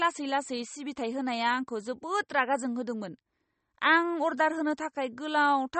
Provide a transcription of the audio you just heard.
लासै लासै सिबिथाइ होनाया आंखौ जोबोद रागा जोंहोदोंमोन। आं अर्डार होनो थाखाय गोलावथार